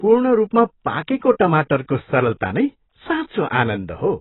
पूर्ण रूपमा पाकेको टमाटरको सरलता नै साँचो आनन्द हो।